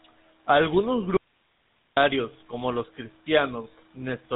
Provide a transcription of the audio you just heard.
Algunos grupos minoritarios, como los cristianos